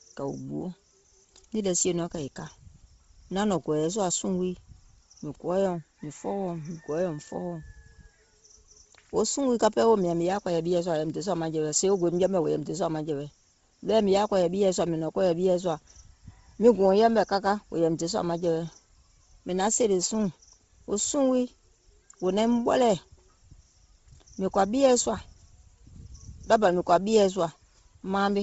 kɛ̀ wò gbuwo, nìì lɛ sie nɔŋ kɛ̀ è ka, mìŋ naŋ nɔ̀ŋ gɔ̀ɔ̀yɛ̀ sùȧ suùŋ wii, mìŋ gɔɔyɛ̀uŋ, mìŋ fɔɔwɔ̀uŋ, mìŋ gɔɔyɛ̀uŋ mìŋ fɔɔwɔ̀uŋ, wo suùŋ wii ka pɛɛ woò mìȧŋ mìŋ yaȧ kɔ̀ɔ̀yɛ̀ ɓieɛ̀ sùȧ wò yȧìm dè sùȧ manjɛ̀wɛ, sèè wo gòim yɛmɛ̀ wò yȧìm dè sùȧ maŋjɛ̀wɛ, ɗɔɔɛ̀ mìŋ yaȧ kɔ̀ɔ̀yɛ̀ ɓieɛ̀ sùȧ, mìŋ nɔ̀ŋ kɔ̀ɔ̀yɛ̀ ɓieɛ̀ mìŋ gouŋ yɛmɛ̀ ka ka, wò yȧìm dè sùȧ maŋjɛ̀wɛ, mìŋ naŋ sèèlè suùŋ, wo suùŋ wii wò naim ɓɔlɛ̀ɛ̀, mìŋ kɔ̀ȧ ɓieɛ̀ sùȧ, ɗɔɔ bȧ mìŋ kɔ̀ȧ ɓieɛ̀ sùȧ maame